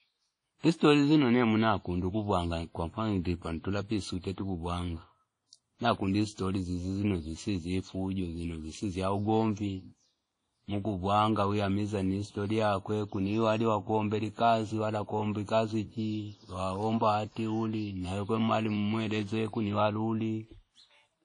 I stori zino nemwi nakunda kuvyanga kwa mfano ngituli kwisute nakundo istori zizi zino zisiinzifu zino fujo zisis izya ugomvi mkuvyanga wi amiza ni stori yakwe kuno uwali akuombela ikazi uwali akuomba ikazi chi waomba wati uli nawekwene umaliumwelezee kuno uwali uli